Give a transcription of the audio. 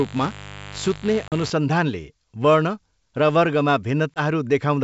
रूपमा, सुत्ने अनुसन्धानले वर्ण र वर्गमा भिन्नताहरू देखाउँदछ।